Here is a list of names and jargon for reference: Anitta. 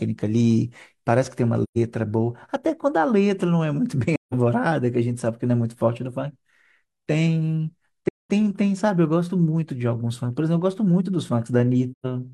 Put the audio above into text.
ali, parece que tem uma letra boa, até quando a letra não é muito bem elaborada, que a gente sabe que não é muito forte no funk, Tem, tem, tem, tem, sabe? Eu gosto muito de alguns funks. Por exemplo, eu gosto muito dos funks da Anitta.